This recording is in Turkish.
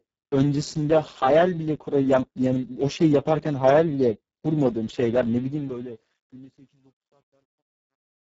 öncesinde hayal bile kura ya- yani o şeyi yaparken hayal bile kurmadığım şeyler ne bileyim böyle günde sekiz dokuz saat ders çalışma aynı